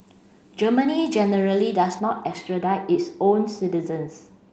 Germany generally does not extradite its own citizens